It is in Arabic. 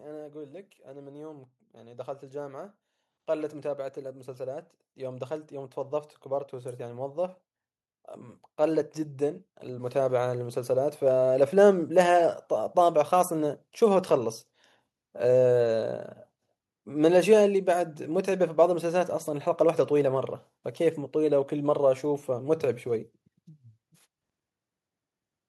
انا اقول لك انا من يوم يعني دخلت الجامعة قلت متابعة المسلسلات يوم دخلت يوم توظفت كبرت وصرت يعني موظف أم، قلت جدا المتابعة للمسلسلات فالافلام لها ط- طابع خاص انه تشوفها وتخلص آه من الاشياء اللي بعد متعبة في بعض المسلسلات اصلا الحلقة الواحدة طويلة مرة فكيف طويلة وكل مرة اشوف متعب شوي